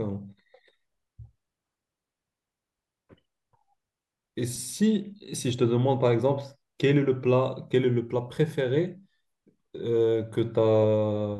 Et si, si je te demande, par exemple, quel est le plat, quel est le plat préféré? euh, que tu as